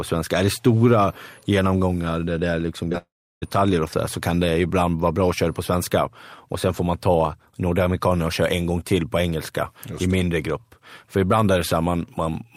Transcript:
svenska. Är det stora genomgångar där det är liksom ganska detaljer och så, där, så kan det ibland vara bra att köra på svenska. Och sen får man ta nordamerikaner och köra en gång till på engelska i mindre grupp. För ibland är det så här, man, man,